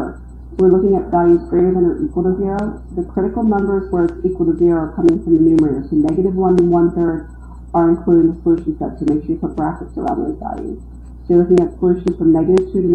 we're looking at values greater than or equal to 0. The critical numbers where it's equal to 0 are coming from the numerator, so negative 1 and 1 third are included in the solution set, so make sure you put brackets around those values. So you're looking at solutions from negative 2 to